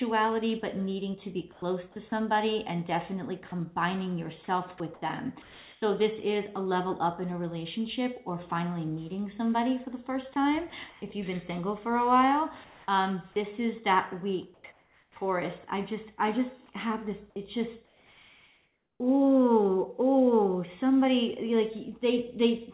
sexuality, but needing to be close to somebody and definitely combining yourself with them. So this is a level up in a relationship or finally meeting somebody for the first time. If you've been single for a while, um, this is that week, Taurus. I just, I just have this, it's just, oh, oh, somebody like they, they